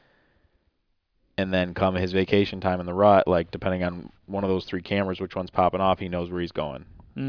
and then come his vacation time in the rut, like depending on one of those three cameras, which one's popping off, he knows where he's going, mm-hmm.